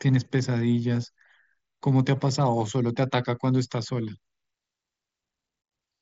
tienes pesadillas? ¿Cómo te ha pasado? ¿O solo te ataca cuando estás sola?